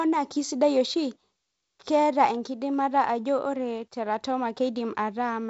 naa kisidai oshi, ketaa enkidimata ajo ore teratoma keidim ataa